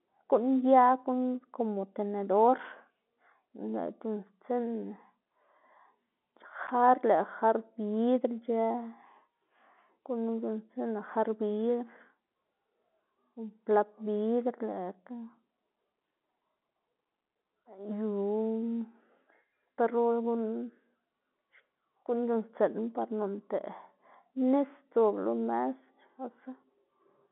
guꞌn yag, guꞌn komo tenedor, gunu lëꞌkga c̲h̲unnstsiꞌnná jar lëꞌkga jar bidr ic̲h̲ë gunu c̲h̲unnstsiꞌnná jar bidr, plat bidr, lëꞌkga yu perol guꞌn guꞌn c̲h̲uꞌnnstsiꞌnnma par noꞌnda nis sdzob lo mes xkasa.